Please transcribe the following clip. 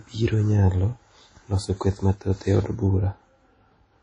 okgibiro nyalo loso kweth mathoth e od bura.